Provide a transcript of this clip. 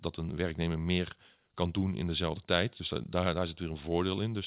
dat een werknemer meer kan doen in dezelfde tijd. Dus daar, daar zit weer een voordeel in. Dus